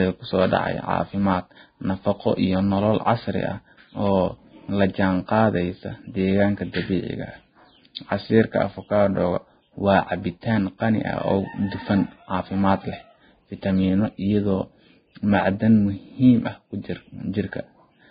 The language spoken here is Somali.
ku soo dhacaya caafimaad, nafaqo, iyo nolol casri ah oo la jaanqaadaysa deegaanka dabiiciga ah. Casiirka avocado ga waa cabitaan qani ku ah dufan caafimaad leh, fiitamiinno, iyo macdan muhiim u ah jirka.